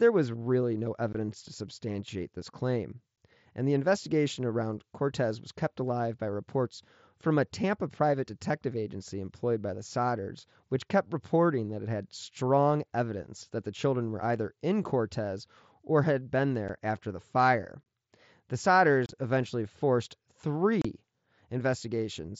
there was really no evidence to substantiate this claim. And the investigation around Cortez was kept alive by reports from a Tampa private detective agency employed by the Sodders, which kept reporting that it had strong evidence that the children were either in Cortez or had been there after the fire. The Sodders eventually forced three investigations